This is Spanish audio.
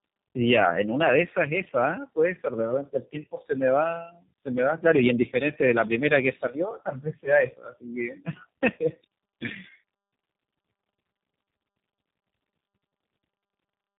Ya, en una de esas esa, ¿ah? Puede ser, de repente el tiempo se me va, se me va, claro, y en diferencia de la primera que salió, tal vez sea esa, así que,